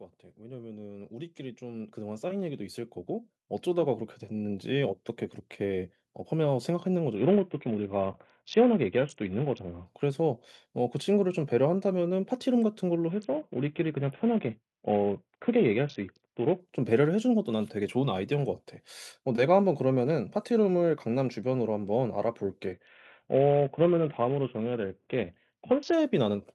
것 같아. 왜냐면은 우리끼리 좀 그동안 쌓인 얘기도 있을 거고, 어쩌다가 그렇게 됐는지, 어떻게 그렇게 어, 펌웨어하고 생각했는 거죠. 이런 것도 좀 우리가 시원하게 얘기할 수도 있는 거잖아. 그래서 어, 그 친구를 좀 배려한다면은 파티룸 같은 걸로 해서 우리끼리 그냥 편하게 어, 크게 얘기할 수 있도록 좀 배려를 해주는 것도 난 되게 좋은 아이디어인 것 같아. 어, 내가 한번 그러면은 파티룸을 강남 주변으로 한번 알아볼게. 어, 그러면은 다음으로 정해야 될 게 컨셉이 나는